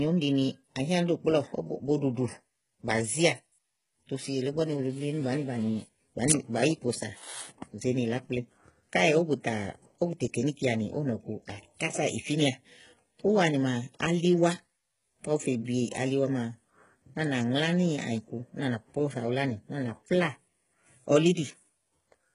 nyòo úni ɖi ni àhíà nìíɖùkplɔ́ɔ ahíànìíɖù kplɔ́ɔ̀ bu ɖùɖù bà zíà tu si ìyì èle ígbɔ úni wulu blíí úni bàá yi bàni, bàá yi pòosà zèe ni yìlè ákple káèè ówò bù tà, ówò bù tè kè níìkeanì ówò nɔ̀ku ù kása ì fínɛà. úwanì maa aliwa. ígbɔ ɔwɔ fè gbì aliwa maa, úni à nà ŋlá níì ànyiku, úni à nà pòsà ulánì úni ànà pláà ɔli